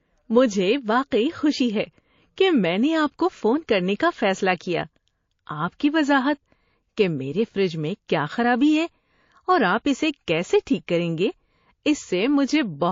مجھے واقعی خوشی ہے کہ میں نے آپ کو فون کرنے کا فیصلہ کیا – آپ کی وضاحت کہ میرے فریج میں کیا خرابی ہے اور آپ اسے کیسے ٹھیک کریں گے، اس سے مجھے